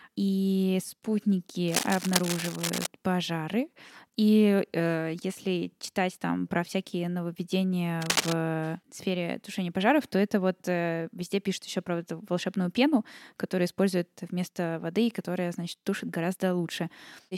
и спутники обнаруживают пожары. И э, если читать там про всякие нововведения в сфере тушения пожаров, то это вот э, везде пишут еще про эту волшебную пену, которую используют вместо воды и которая, значит, тушит гораздо лучше.